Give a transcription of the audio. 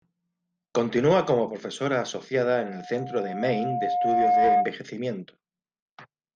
Continúa como profesora asociada en El Centro de Maine de Estudios de Envejecimiento.